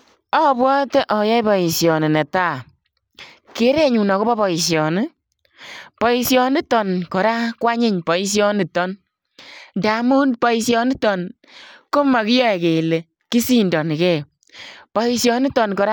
Abwatee ayae boisioni netaa geret nenyun agobo boisioni ii boisioniton ko anyiin ndamuun boisioniton ko makiyae kele kisindanigei boisioniton kora